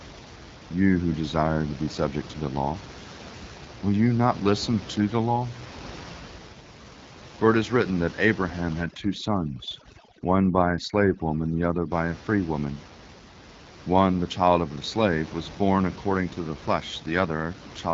you who desire to be subject to the law, will you not listen to the law? For it is written that Abraham had two sons, one by a slave woman, the other by a free woman. One, the child of the slave, was born according to the flesh, the other, the child